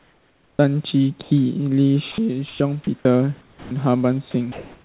Tan Cheng Kee Lee Shih Shiong Peter and Harbans Singh